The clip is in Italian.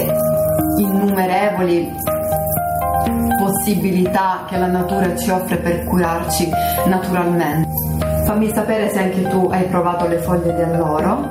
innumerevoli possibilità che la natura ci offre per curarci naturalmente? Fammi sapere se anche tu hai provato le foglie di alloro